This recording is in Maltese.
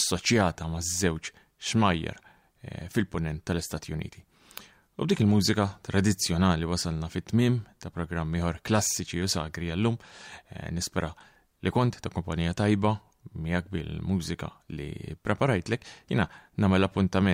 assoċjata ma' żewġ xmajjer eh, fil-punent tal-Istati Uniti. U b'dik il-mużika tradizzjonali wasalna fit-tmim ta' programmi ħor klassiċi u sagri għallum, nispera li kont ta' kompanija tajba miegħek bil-mużika li preparajtlek, jina nagħmel appuntament